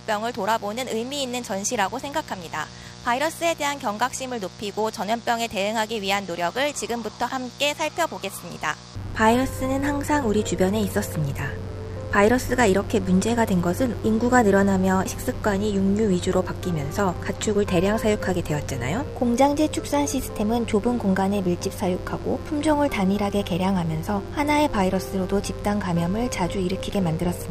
돌아보는 의미 있는 전시라고 생각합니다. 바이러스에 대한 경각심을 높이고 전염병에 대응하기 위한 노력을 지금부터 함께 살펴보겠습니다. 바이러스 바이러스는 항상 우리 주변에 있었습니다. 바이러스가 이렇게 문제가 된 것은 인구가 늘어나며 식습관이 육류 위주로 바뀌면서 가축을 대량 사육하게 되었잖아요. 공장제 축산 시스템은 좁은 공간에 밀집 사육하고 품종을 단일하게 개량하면서 하나의 바이러스로도 집단 감염을 자주 일으키게 만들었습니다.